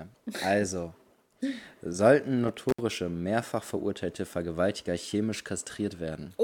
Also, sollten notorische, mehrfach verurteilte Vergewaltiger chemisch kastriert werden?